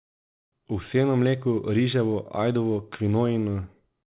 Ovseno mleko, riževo, ajdovo, kvinojino...